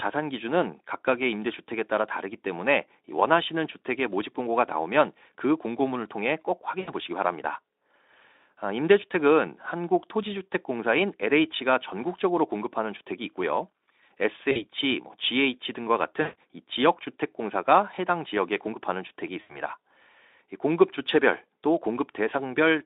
자산 기준은 각각의 임대주택에 따라 다르기 때문에 원하시는 주택의 모집 공고가 나오면 그 공고문을 통해 꼭 확인해 보시기 바랍니다. 아, 임대주택은 한국토지주택공사인 LH가 전국적으로 공급하는 주택이 있고요. SH, 뭐 GH 등과 같은 이 지역 주택 공사가 해당 지역에 공급하는 주택이 있습니다. 공급 주체별 또 공급 대상별